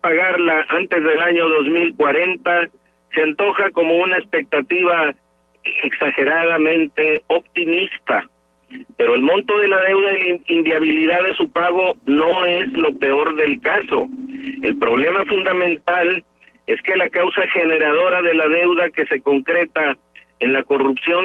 pagarla antes del año 2040 se antoja como una expectativa exageradamente optimista. Pero el monto de la deuda y la inviabilidad de su pago no es lo peor del caso. El problema fundamental es que la causa generadora de la deuda que se concreta en la corrupción